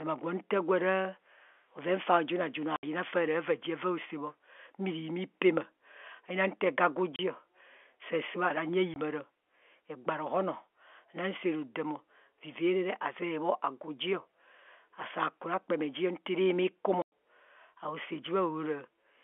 ozama gwa nta raa bhoven fao junajune hayina faa ra vaa ji avaa saa bho nti ra himi pama eyina nte gagu ji, sa saa bho ara nye imaa ro, egba rohon o ena saa rodam o avaa ivere azee bho agu ji o, asaa kure akpeme je nti rii mi kum o, aosaa ji bhaohora